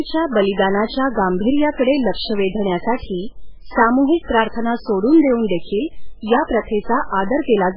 बलिदानाच्या गांभीर्याकडे लक्ष वेधण्यासाठी सामूहिक प्रार्थना सोडून देऊन देखील या प्रथेचा आदर केला